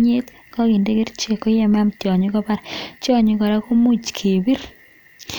kimyet nekakinde kerchek sikobar ako tianyi koraa komuch